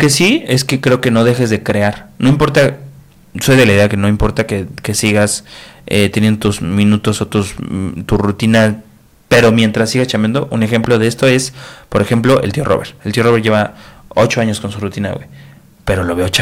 que sí es que creo que no dejes de crear. No importa, soy de la idea que no importa que, sigas eh, teniendo tus minutos o tus, mm, tu rutina, pero mientras sigas chambeando, un ejemplo de esto es, por ejemplo, el tío Robert. El tío Robert lleva ocho años con su rutina, güey pero lo veo